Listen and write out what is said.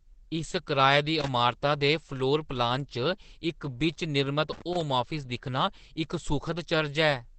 इस कराए दी अमारता दे फ्लोर-प्लान च इक बिच्च-निर्मत होम आफिस दिक्खना इक सुखद चरज ऐ।